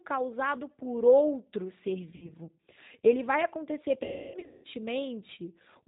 causado por outro ser vivo. Ele vai acontecer predominantemente